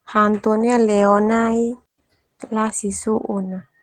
Hantu nia leo nai lasi su'un na.